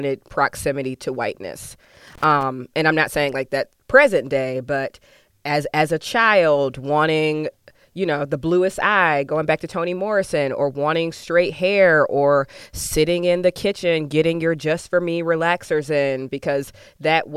proximity to whiteness. Um, and I'm not saying like that present day, but as as a child wanting you know, the bluest eye, going back to Toni Morrison, or wanting straight hair, or sitting in the kitchen getting your just for me relaxers in, because that